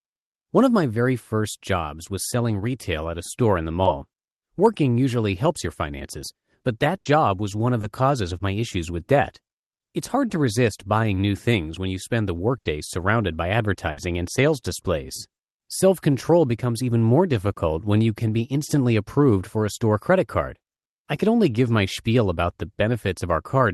One of my very first jobs was selling retail at a store in the mall. Working usually helps your finances, but that job was one of the causes of my issues with debt. It's hard to resist buying new things when you spend the workday surrounded by advertising and sales displays. Self control becomes even more difficult when you can be instantly approved for a store credit card. I could only give my spiel about the benefits of our card